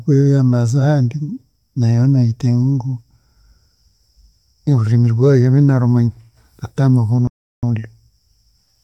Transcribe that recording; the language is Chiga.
yanaaza ahandi, naaba naayetenga ngu orurimi rwayo abe naarumanya bataamuvunuurira.